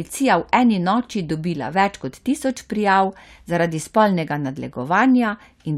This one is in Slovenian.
policija v eni noči dobila več kot tisoč prijav zaradi spolnega nadlegovanja in